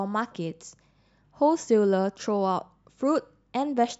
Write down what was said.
markets wholesaler throw out fruit and